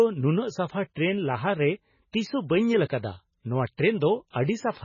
ᱫᱚ ᱱᱩᱱᱟᱹᱜ ᱥᱟᱯᱷᱟ ᱴᱨᱮᱱ ᱞᱟᱦᱟᱨᱮ ᱛᱤᱥ ᱦᱚᱸ ᱵᱟᱹᱧ ᱧᱮᱞ ᱟᱠᱟᱫᱟ ! ᱱᱚᱣᱟ ᱴᱨᱮᱱ ᱫᱚ ᱟᱹᱰᱤ ᱥᱟᱯᱷᱟ